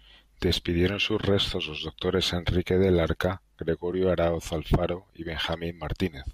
Despidieron sus restos los doctores Enrique del Arca, Gregorio Aráoz Alfaro y Benjamín Martínez.